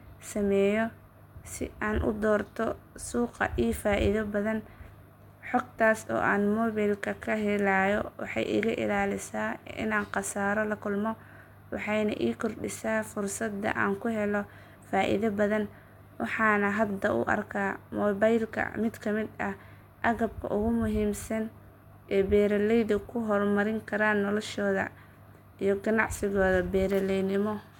sameeyo si aan u doorto suuq ii faa’iido badan xogtaas oo aan mobaylka kaga helayo waxay iga ilaalisaa inaan khasaaro la kulmo waxayna ii kordhisaa fursadda aan ku helo faa’iido badan waxaana hadda u arkaa mobaylka mid ka mid ah agabka ugu muhiimsan ee beeraleydu ku horumari karaan noloshooda iyo ganacsigooda beeraleynimo